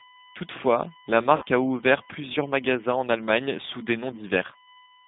Toutefois, la marque a ouvert plusieurs magasins en Allemagne sous des noms divers.